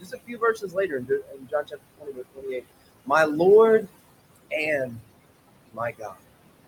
just a few verses later in John chapter 20, verse 28 My Lord and my God.